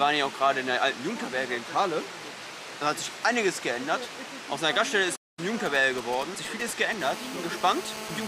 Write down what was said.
waren ja auch gerade in der alten Junkerberge in Kahle. Da hat sich einiges geändert. Aus einer Gaststätte ist ein Junkerberge geworden. Hat sich vieles geändert. Ich bin gespannt. Die Junkerberge